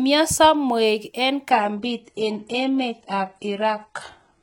Komyonso mweik eng kambiit eng emet ab irag